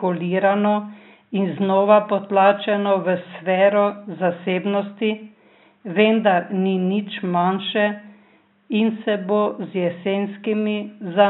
in znova potlačeno v sfero zasebnosti, vendar ni nič manjše in se bo z jesenskimi